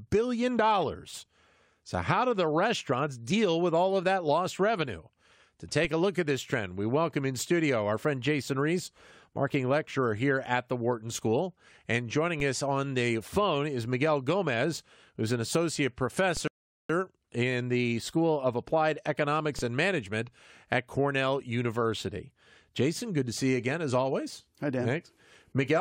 billion. So, how do the restaurants deal with all of that lost revenue? To take a look at this trend, we welcome in studio our friend Jason Riis, marketing lecturer here at the Wharton School. And joining us on the phone is Miguel Gomez, who's an associate professor in the School of Applied Economics and Management at Cornell University. Jason, good to see you again, as always. Hi, Dan. Thanks. Miguel,